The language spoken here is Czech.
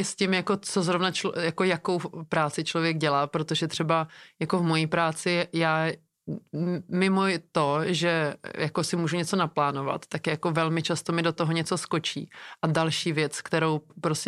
s tím, jako co zrovna, člo, jako jakou práci člověk dělá, protože třeba jako v mojí práci já mimo to, že jako si můžu něco naplánovat, tak jako velmi často mi do toho něco skočí. A další věc, kterou prostě